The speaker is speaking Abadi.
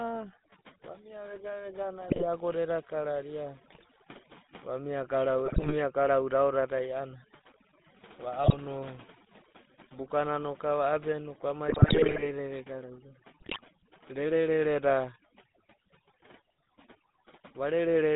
vamia vegana vegane ai agoda eda karada vamia garau, e’u mia garau da aodadai a’anana va’aono buka na’ka no vabia noku vamai varerer garau garau. reread, va rerere